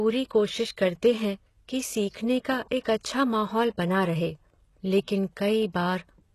पूरी कोशिश करते हैं कि सीखने का एक अच्छा माहौल बना रहे, लेकिन कई बार